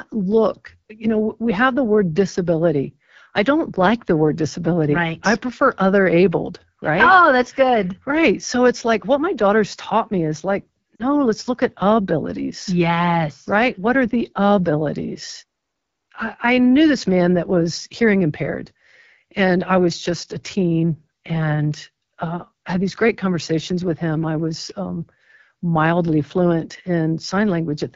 look, you know, we have the word disability. I don't like the word disability. Right. I prefer other abled, right? Oh, that's good. Right. So, it's like what my daughter's taught me is like, no, let's look at abilities. Yes. Right? What are the abilities? I, I knew this man that was hearing impaired, and I was just a teen and uh, had these great conversations with him. I was um, mildly fluent in sign language at the